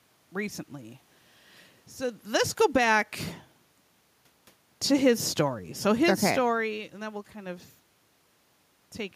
recently. So let's go back to his story. So his okay. story, and then we'll kind of take